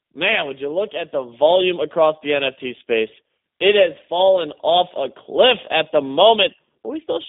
man, would you look at the volume across the NFT space? It has fallen off a cliff at the moment, but we still